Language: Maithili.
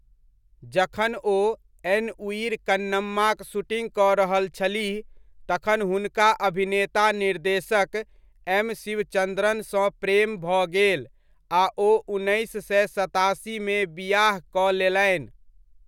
जखन ओ एन उयिर कन्नम्माक शूटिंग कऽ रहल छलीह, तखन हुनका अभिनेता निर्देशक, एम. शिवचन्द्रनसँ प्रेम भऽ गेल आ ओ उन्नैस सए सतासीमे बिआह कऽ लेलनि।